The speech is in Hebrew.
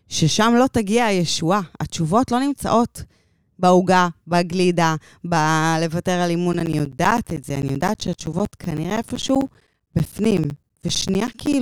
ששם לא תגיע הישועה. התשובות לא נמצאות בעוגה, בגלידה, בלוותר על אימון, אני יודעת את זה. אני יודעת שהתשובות כנראה איפשהו בפנים. ושנייה כאילו,